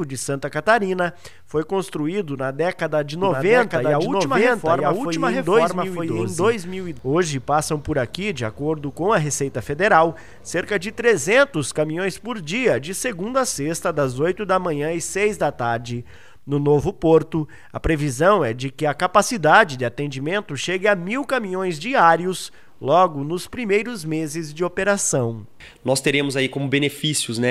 de Santa Catarina, foi construído na década de 90 e a última reforma foi em 2012. Hoje passam por aqui, de acordo com a Receita Federal, cerca de 300 caminhões por dia, de segunda a sexta, das 8 da manhã e 6 da tarde. No novo porto, a previsão é de que a capacidade de atendimento chegue a mil caminhões diários logo nos primeiros meses de operação. Nós teremos aí como benefícios